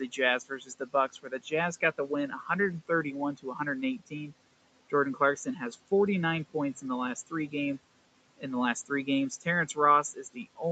the Jazz versus the Bucks, where the Jazz got the win 131 to 118. Jordan Clarkson has 49 points in the last three games, in the last three games. Terrence Ross is the